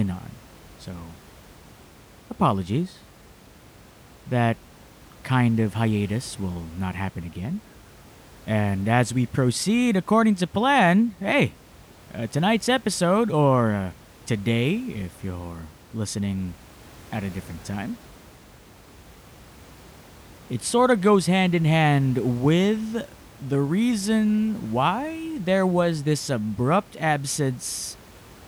on. So, apologies. That kind of hiatus will not happen again. And as we proceed according to plan, hey, uh, tonight's episode, or uh, today if you're listening at a different time, it sort of goes hand in hand with the reason why there was this abrupt absence